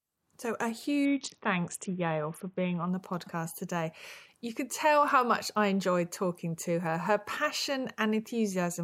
so, a huge thanks to Yaël for being on the podcast today. You could tell how much I enjoyed talking to her. Her passion and enthusiasm